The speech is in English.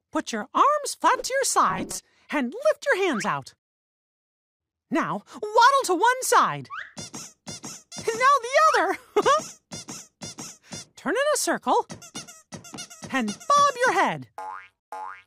Put your arms flat to your sides and lift your hands out. Now, waddle to one side. Now the other. Turn in a circle and bob your head.